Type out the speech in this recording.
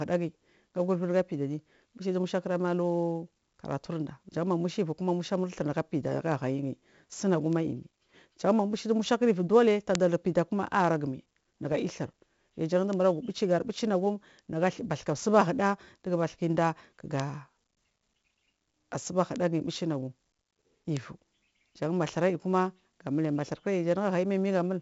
ghudagiyiga gur ivigafeda di buci dumusha kiramailu karatunda musha ivukuma musha multhir nagafida naga hayimai sunagumai jan ma musha kir ivu dule tadal fidama aragumai mag air thir yajan dumuragu buchigari ɓuchi nagum gasiba hida naga basukan daa kigasuba hidagiyi buchinagu m ivu jan ma thir aiyi kuma gamu le ma thir kira i janaga hayimai minnagamul